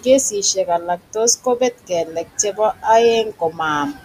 kesiisyek alak tos kobet kelek chebo aeng komaam.